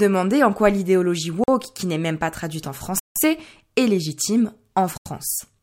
demander en quoi l'idéologie woke, qui n'est même pas traduite en français, est légitime en France.